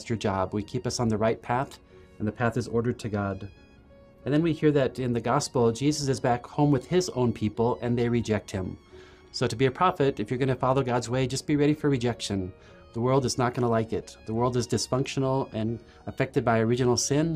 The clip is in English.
your job. We keep us on the right path, and the path is ordered to God. And then we hear that in the gospel, Jesus is back home with his own people and they reject him. So, to be a prophet, if you're going to follow God's way, just be ready for rejection. The world is not going to like it. The world is dysfunctional and affected by original sin.